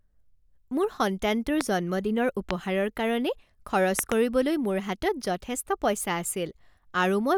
মোৰ সন্তানটোৰ জন্মদিনৰ উপহাৰৰ কাৰণে খৰচ কৰিবলৈ মোৰ হাতত যথেষ্ট পইচা আছিল আৰু মই